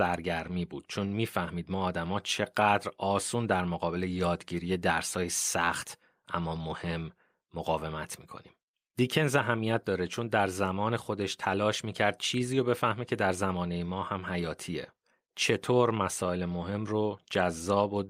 سرگرمی بود چون میفهمید ما آدما چقدر آسون در مقابل یادگیری درسای سخت اما مهم مقاومت میکنیم. دیکنز اهمیت داره چون در زمان خودش تلاش میکرد چیزی رو بفهمه که در زمانه ما هم حیاتیه. چطور مسائل مهم رو جذاب و